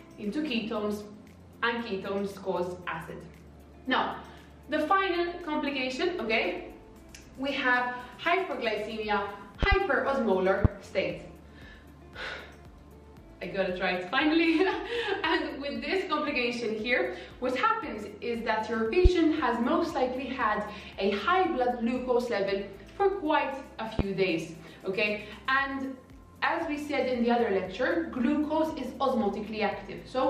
into ketones and ketones cause acid now the final complication okay we have hyperglycemia hyperosmolar state I got it right finally. and with this complication here, what happens is that your patient has most likely had a high blood glucose level for quite a few days, okay? And as we said in the other lecture, glucose is osmotically active, so